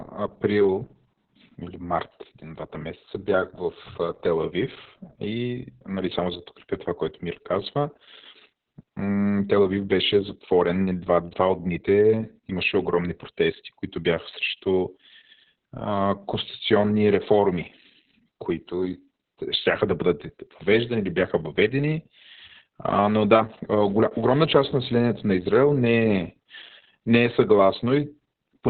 април или март, един-двата месеца, бях в Телавив и нали, само за да покрепя това, което Мир казва, Телавив беше затворен едва два от дните. Имаше огромни протести, които бяха срещу а, конституционни реформи, които ще щяха да бъдат въвеждани или бяха въведени. А, но да, огромна част от населението на Израел не е, не е съгласно и по